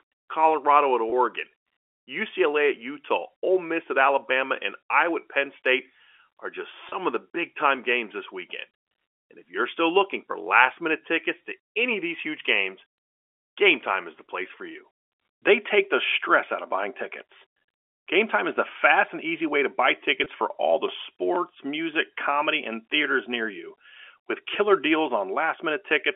Colorado at Oregon, UCLA at Utah, Ole Miss at Alabama, and Iowa at Penn State are just some of the big time games this weekend. And if you're still looking for last minute tickets to any of these huge games, Game Time is the place for you. They take the stress out of buying tickets. Game Time is the fast and easy way to buy tickets for all the sports, music, comedy, and theaters near you. With killer deals on last minute tickets